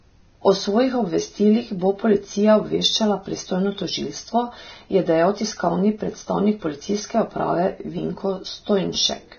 O svojih obvestilih bo policija obveščala pristojno tožilstvo, je dejal tiskovni predstavnik policijske uprave Vinko Stojnšek.